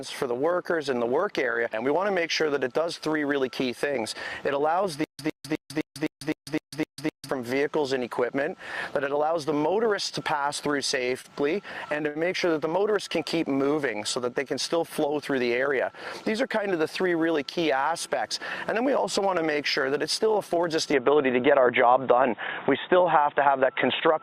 for the workers in the work area, and we want to make sure that it does three really key things. It allows the from vehicles and equipment, that it allows the motorists to pass through safely, and to make sure that the motorists can keep moving so that they can still flow through the area. These are kind of the three really key aspects. And then we also want to make sure that it still affords us the ability to get our job done. We still have to have that constructability